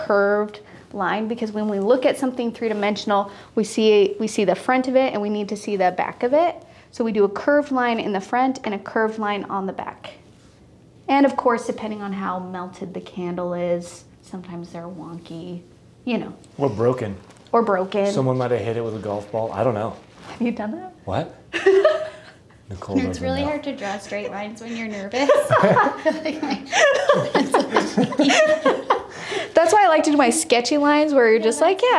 curved line because when we look at something three-dimensional, we see, we see the front of it and we need to see the back of it. So we do a curved line in the front and a curved line on the back. And of course, depending on how melted the candle is, sometimes they're wonky, you know. Or broken. Or broken. Someone might have hit it with a golf ball. I don't know. Have you done that? What? Nicole it's really know. hard to draw straight lines when you're nervous. That's why I like to do my sketchy lines where you're just like, yeah,